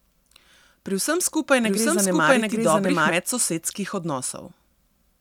Pri vsem skupaj ne gre zanemariti dobrih medsosedskih odnosov.